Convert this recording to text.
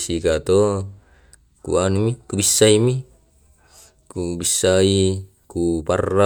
sika to ku anumi, kubissaimi, ku bissai, ku parra